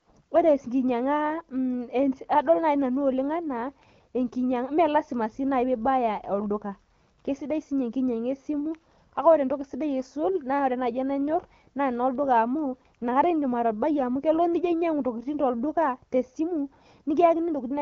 ore enkinyiang'a adol naaji nanu oleng anaa, ime lasima sii naaji pee ibaya olduka, keisidai sii ninye enkinyiang'a esimu, kake ore entoki sidai aisul, naa ore naaji enanyor naa enolduka amu, inakata idim atabai. amu kelo nijo ainyiang'u intokitin tolduka tesimu, nikiyakini